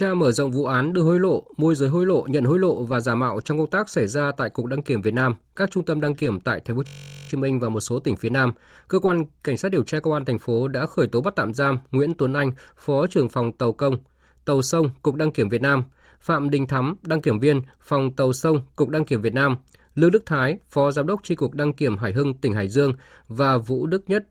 tra mở rộng vụ án đưa hối lộ, môi giới hối lộ, nhận hối lộ và giả mạo trong công tác xảy ra tại Cục Đăng kiểm Việt Nam, các trung tâm đăng kiểm tại Thành phố Hồ Chí Minh và một số tỉnh phía Nam. Cơ quan cảnh sát điều tra công an thành phố đã khởi tố bắt tạm giam Nguyễn Tuấn Anh, Phó trưởng phòng tàu công, tàu sông, Cục Đăng kiểm Việt Nam, Phạm Đình Thắm, đăng kiểm viên, phòng tàu sông, Cục Đăng kiểm Việt Nam, Lưu Đức Thái, Phó Giám đốc Tri Cục Đăng Kiểm Hải Hưng, tỉnh Hải Dương và Vũ Đức Nhất,